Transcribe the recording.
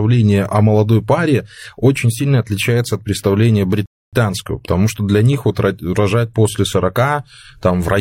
представление о молодой паре очень сильно отличается от представления британского, потому что для них вот рожать после 40, там в